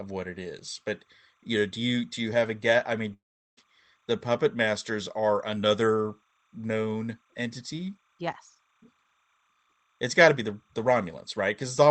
of what it is. But you know, do you do you have a get I mean, the puppet masters are another known entity? Yes. It's got to be the the Romulans, right? Because it's